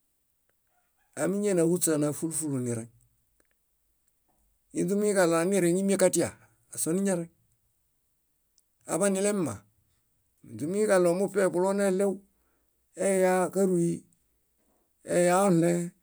amiñaini áhuśa ona fúlu fúlu nireŋ. Iźumuiniġaɭo anireŋ ímie katia, asoniñareŋ, aḃanilemma, iźumuiniġaɭo muṗe buloneɭew eyaa káruy, eyaoɭẽ,